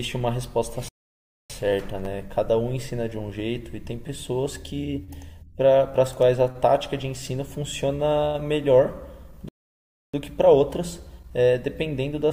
uma resposta certa, né? Cada um ensina de um jeito e tem pessoas que para as quais a tática de ensino funciona melhor do que para outras, eh, dependendo da